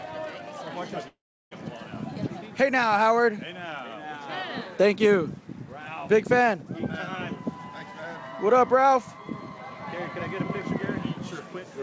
hey now, Howard. Hey now. Thank you. Ralph. Big fan. Thanks, man. What up, Ralph? Gary, can I get a picture, Gary? Sure.